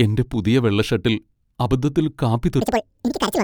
എന്റെ പുതിയ വെള്ള ഷട്ടിൽ അബദ്ധത്തിൽ കാപ്പി തെറിച്ചപ്പോൾ എനിക്ക് കരച്ചിൽ